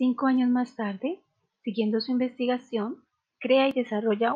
Cinco años más tarde, siguiendo su investigación, crea y desarrolla